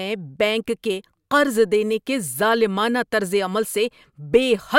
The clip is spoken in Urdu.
بینک کے قرض دینے کے ظالمانہ طرز عمل سے بے